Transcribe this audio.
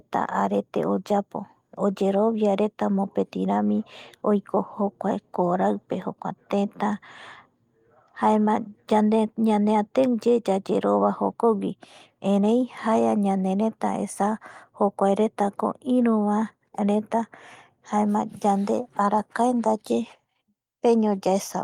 arete oyapo oyeroviareta jaereta mopetirami oiko jokuae kooraipe jokuae teta jaema yande ñaneateiye yayerova jokogui erei jaea ñenereta esa jokuaretako iruvaereta jaema yande arakae ndaye peño yaesavae